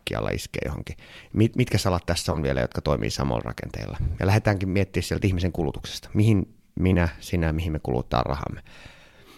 kaikkialla, iskee johonkin, mit, mitkä salat tässä on vielä, jotka toimii samalla rakenteilla? Ja lähdetäänkin miettimään sieltä ihmisen kulutuksesta, mihin minä, sinä, mihin me kuluttaa rahamme.